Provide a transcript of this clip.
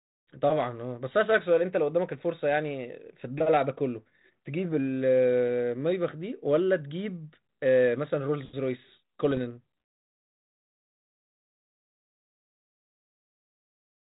طبعا اه بس هسألك سؤال انت لو قدامك الفرصه يعني في الدلع ده كله تجيب المايباخ دي ولا تجيب آه مثلا رولز رويس كولينن